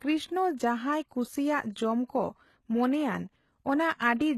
ᱠᱨᱤᱥᱱᱚ ᱡᱟᱸᱦᱟᱭ ᱠᱩᱥᱤᱭᱟᱜ ᱡᱚᱢ ᱠᱚ ᱢᱚᱱᱮᱭᱟᱱ ᱚᱱᱟ ᱟᱹᱰᱤ